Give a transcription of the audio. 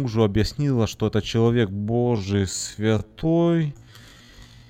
мужу объяснила, что это человек Божий святой,